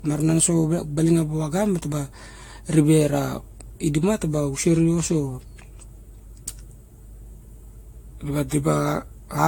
maranan sabaling ma baga ma ta ba ribe ra idi ma taba usi reoso na ba di ba